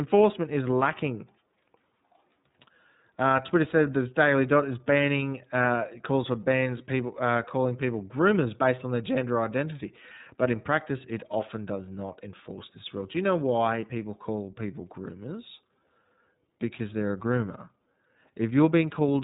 enforcement is lacking. Uh, Twitter said this Daily Dot is banning uh, calls for bans people uh, calling people groomers based on their gender identity, but in practice, it often does not enforce this rule. Do you know why people call people groomers? Because they're a groomer. If you're being called